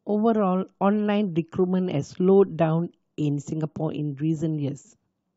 overall online recruitment has slowed down in Singapore in recent years